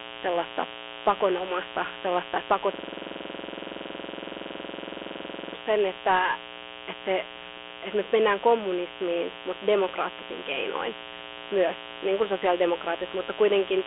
sellaista pakonomasta, sellaista, että pakotetaan halusivat sen, että, että, se, että me mennään kommunismiin, mutta demokraattisin keinoin myös, niin kuin sosiaalidemokraatit, mutta kuitenkin